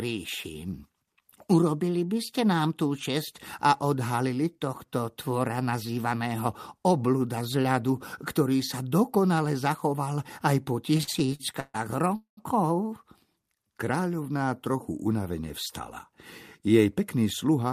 ríši. Urobili by ste nám tú čest a odhalili tohto tvora nazývaného obluda z ľadu, ktorý sa dokonale zachoval aj po tisíckach rokov? Kráľovná trochu unavene vstala. Jej pekný sluha